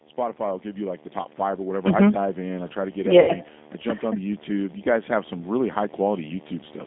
Spotify will give you like the top five or whatever. Mm-hmm. I dive in, I try to get everything. I jumped on the YouTube. You guys have some really high quality YouTube stuff